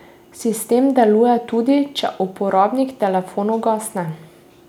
Sistem deluje tudi, če uporabnik telefon ugasne.